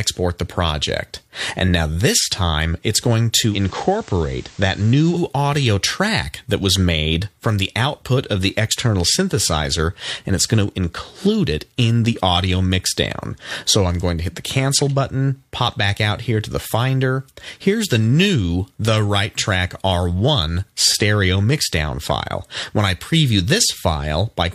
export the project. And now this time it's going to incorporate that new audio track that was made from the output of the external synthesizer and it's going to include it in the audio mix down. So I'm going to hit the cancel button, pop back out here to the finder. Here's the new The Right Track R1 stereo mixdown file. When I preview this file by